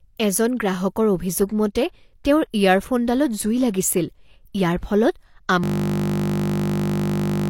এজন গ্ৰাহকৰ অভিযোগ মতে তেওঁৰ ইয়াৰফোনডালত জুই লাগিছিল। ইয়াৰ ফলত